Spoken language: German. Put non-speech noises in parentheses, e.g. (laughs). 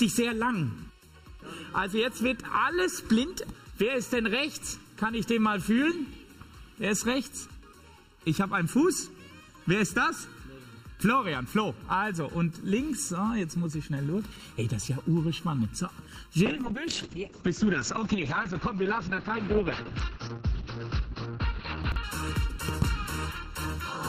dich sehr lang. Also jetzt wird alles blind. Wer ist denn rechts? Kann ich den mal fühlen? Wer ist rechts? Ich habe einen Fuß. Wer ist das? Florian, Flo. Also, und links, ah, jetzt muss ich schnell los. Ey, das ist ja urisch spannend. So. Jill, wo bist du? Ja. Bist du das? Okay, also komm, wir lassen da keinen Dure. (laughs)